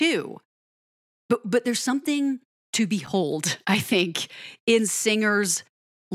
too. But but there's something to behold, I think, in singers